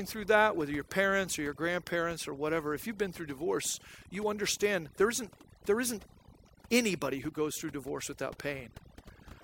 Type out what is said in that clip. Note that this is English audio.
through that, whether your parents or your grandparents or whatever, if you've been through divorce, you understand there isn't, there isn't anybody who goes through divorce without pain.